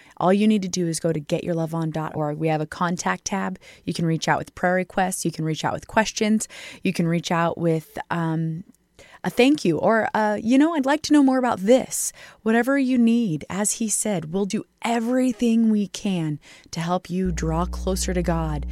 all you need to do is go to getyourloveon.org. We have a contact tab. You can reach out with prayer requests, you can reach out with questions, you can reach out with um, a thank you or uh, you know i'd like to know more about this whatever you need as he said we'll do everything we can to help you draw closer to god